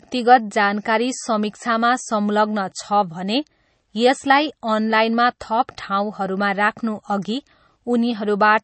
व्यक्तिगत जानकारी समीक्षामा संलग्न छ भने, यसलाई अनलाइनमा थप ठाउँहरूमा राख्नुअघि उनीहरूबाट